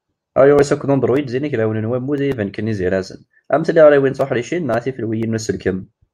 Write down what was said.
IOS akked Androïd d inagrawen n wammud i ibenken izirazen, am tiliɣriwin tuḥricin neɣ tifelwiyin n uselkem.